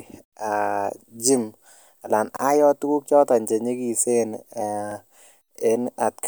gym anan ayot tukuk choton chenyikisen en at